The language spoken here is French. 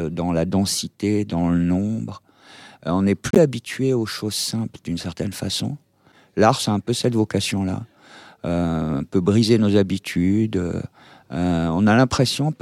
euh, dans la densité, dans le nombre. on n'est plus habitué aux choses simples d'une certaine façon. L'art, c'est un peu cette vocation-là. on peut briser nos habitudes. on a l'impression